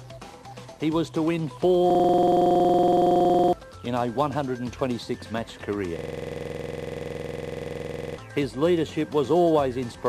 He was to win four in a 126-match career. his leadership was always